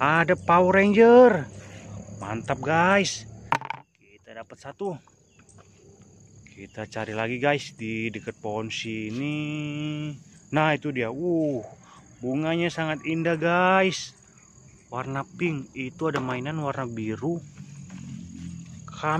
ada Power Ranger mantap guys kita dapat satu kita cari lagi guys di dekat pohon sini nah itu dia uh bunganya sangat indah guys warna pink itu ada mainan warna biru